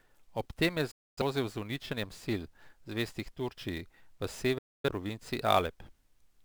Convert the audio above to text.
Ob tem je zagrozil z uničenjem sil, zvestih Turčiji, v severni provinci Alep.